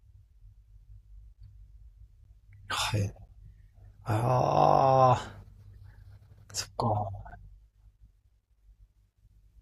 はいあーそっか